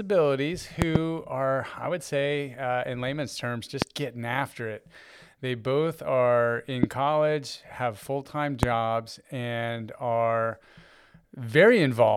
disabilities who are, I would say, uh, in layman's terms, just getting after it. They both are in college, have full time jobs, and are very involved